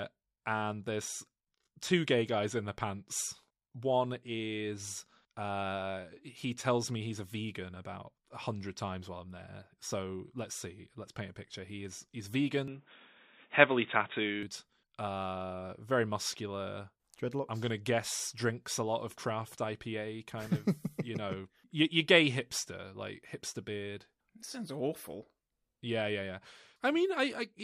and there's two gay guys in the pants. One is he tells me he's a vegan about a hundred times while I'm there. So let's see, let's paint a picture. He is he's vegan, heavily tattooed, uh, very muscular. Dreadlocks. I'm gonna guess drinks a lot of craft IPA, kind of. you know, you, you're gay hipster, like hipster beard. This sounds awful. Yeah, yeah, yeah. I mean, I, I, he's